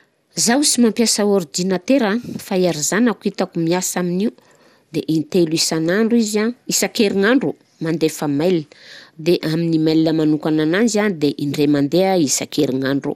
Zaho sy mampiasa ordinateur an, fa ery zanako hitako miasa amnio de in-telo isanandro izy an isan-kerignandro mandefa mail, de amin'ny mail manokagna ananjy an de indray mande isan-kerignandro.